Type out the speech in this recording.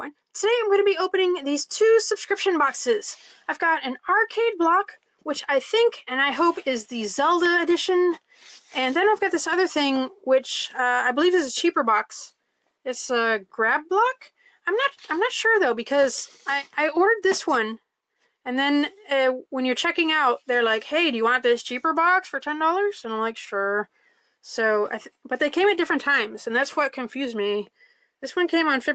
Today I'm going to be opening these two subscription boxes. I've got an arcade block, which I think and I hope is the Zelda edition, and then I've got this other thing, which uh, I believe is a cheaper box. It's a grab block? I'm not, I'm not sure though, because I, I ordered this one, and then uh, when you're checking out, they're like, hey, do you want this cheaper box for $10? And I'm like, sure. So, but they came at different times, and that's what confused me. This one came on